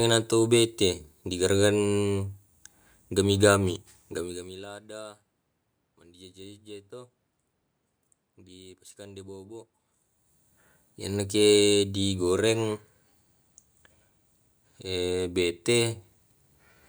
nato bete digaragan demi gami, gami gami lada, man di eje eje to. dipasikande bobo. inake digoreng bete